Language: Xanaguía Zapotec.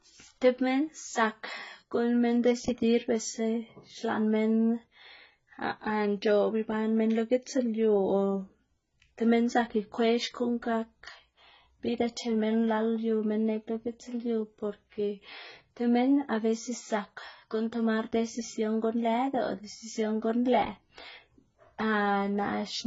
tib minn zak guꞌnn minn dicidir biꞌltsa xlaꞌn minn nc̲h̲oꞌb iban minn lo gitslyu o tib minn zak ikweꞌ xkuꞌn gak vida chen minn lal yu minn neꞌg lo gitslyu porke tib minnn aveces zak guꞌnn tomar decisión guꞌn lëd o decisión guꞌn lëꞌ naꞌ